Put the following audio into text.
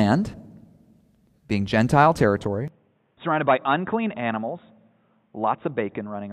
land, being Gentile territory, surrounded by unclean animals, lots of bacon running